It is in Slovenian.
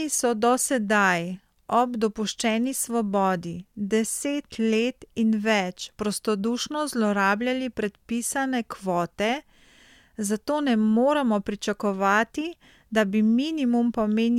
so do sedaj, ob dopuščeni svobodi, deset let in več prostodušno zlorabljali predpisane kvote, zato ne moremo pričakovati, da bi minimum pomenil